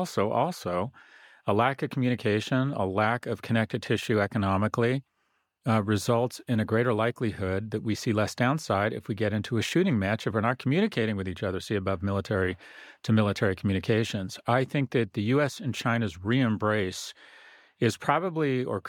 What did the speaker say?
Also, also, a lack of communication, a lack of connected tissue economically, uh, results in a greater likelihood that we see less downside if we get into a shooting match if we're not communicating with each other. See above military to military communications. I think that the U.S. and China's re-embrace is probably or